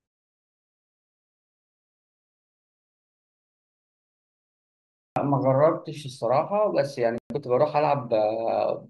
ما جربتش الصراحه بس يعني كنت بروح العب آه،